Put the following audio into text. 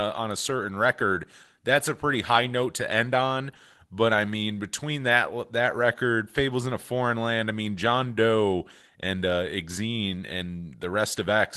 a on a certain record, that's a pretty high note to end on. But I mean, between that that record, Fables in a Foreign Land, I mean, John Doe and uh, Exene and the rest of X.